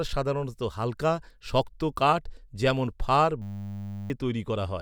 সাধারণত হালকা, শক্ত কাঠ, যেমন ফার তৈরি করা হয়।